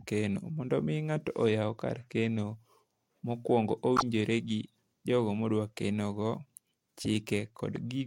keno. Mondo mi ng'ato oyaw kar keno mokwongo, owinjore gi jogo modwa keno go, chike kod gigo